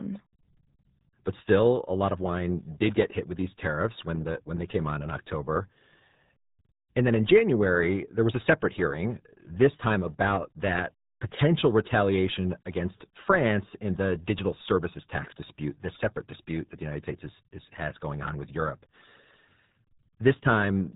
But still, a lot of wine did get hit with these tariffs when the when they came on in October. And then in January, there was a separate hearing, this time about that potential retaliation against France in the digital services tax dispute, this separate dispute that the United States is, is, has going on with Europe. This time,